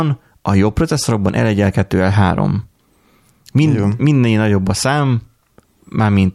a jobb processzorokban L1, L2, L3 Min, minél nagyobb a szám, mármint